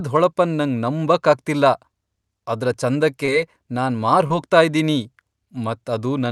ಹೊಳಪನ್ ನಂಗ್ ನಂಬಕ್ ಆಗ್ತಿಲ್ಲ! ಅದ್ರ ಚಂದಕ್ಕೆ ನಾನ್ ಮಾರ್ ಹೋಗ್ತಾ ಇದ್ದೀನಿ, ಮತ್ ಅದು ನನ್